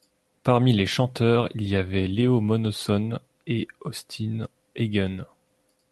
Parmi les chanteurs, il y avait Leo Monosson et Austin Egen.